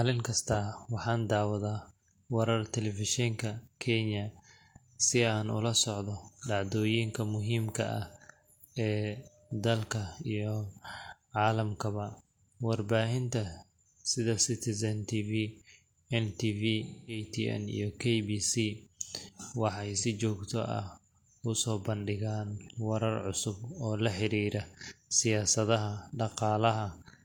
Maalin kasta, waxaan daawadaa wararka telefishinka Kenya si aan ula socdo dhacdooyinka muhiimka ah ee dalka iyo caalamkaba. Warbaahinta sida Citizen TV, NTV, KTN, iyo KBC waxay si joogto ah u soo bandhigaan warar cusub oo la xiriira siyaasadda, dhaqaalaha,